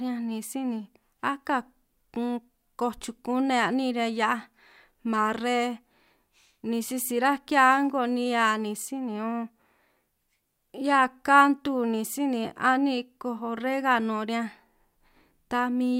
riñan ni síj ni aka un, koj chukune a'nin riñan hia'aj marre ni sisi ráj ki'hia a'ngo nihia ni síj ni unn, 'hia kantu ni síj ni a'nin koj oregano riñan ta min